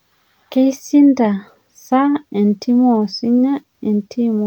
Kes=ishinda sa entim oosinya entim